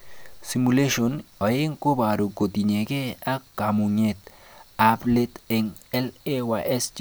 Simulaton 2,koboru kotinyke ak kamagunet ab let eng LAYS